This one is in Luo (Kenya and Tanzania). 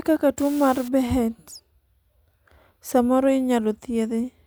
kaka tuo mar Behcet samoro inyalo thiedhi?